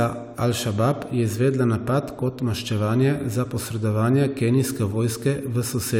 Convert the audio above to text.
Al Šabab je izvedla napad kot maščevanje za posredovanje kenijske vojske v sosednji